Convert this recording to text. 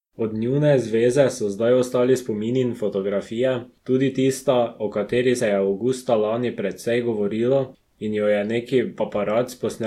Od njune zveze so zdaj ostali spomini in fotografije, tudi tista, o kateri se je avgusta lani precej govorilo in jo je neki paparac posnel